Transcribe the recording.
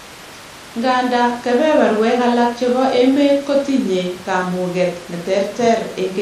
ngandan kebeberwek alak chebo emet ko tinye kamuget ne terter en